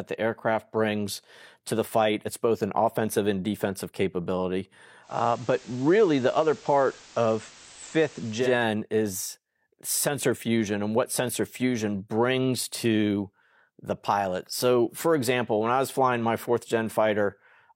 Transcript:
the aircraft brings to the fight, it's both an offensive and defensive capability. Uh, but really, the other part of fifth gen is sensor fusion and what sensor fusion brings to the pilot. So, for example, when I was flying my fourth gen fighter